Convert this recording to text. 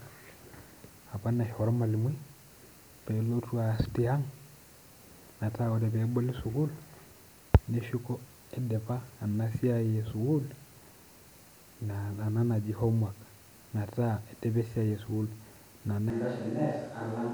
apa naisho ormalimui pelotu aas tiang metaa ore peboli sukul neshuko idipa enasiai esukul metaa idipa esiaia esukul ina naikash teneas alang